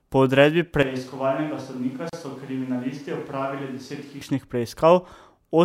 Po odredbi preiskovalnega sodnika so kriminalisti opravili deset hišnih preiskav,